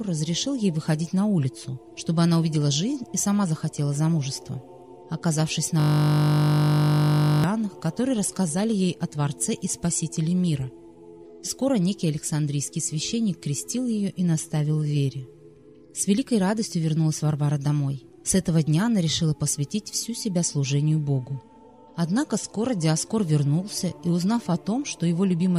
разрешил ей выходить на улицу, чтобы она увидела жизнь и сама захотела замужества. Оказавшись на христианах, которые рассказали ей о Творце и Спасителе мира. Скоро некий Александрийский священник крестил ее и наставил в вере. С великой радостью вернулась Варвара домой. С этого дня она решила посвятить всю себя служению Богу. Однако скоро Диаскор вернулся и, узнав о том, что его любимая